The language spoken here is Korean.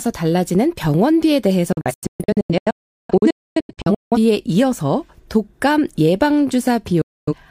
달라지는 병원비에 대해서 말씀을 드렸는데요. 오늘은 병원비에 이어서 독감 예방주사 비용을